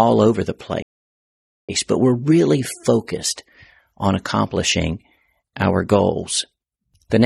all over the place, but we're really focused on accomplishing our goals. The